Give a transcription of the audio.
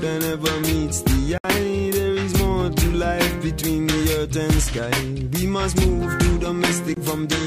than ever meets the eye There is more to life between the earth and sky We must move the mystic from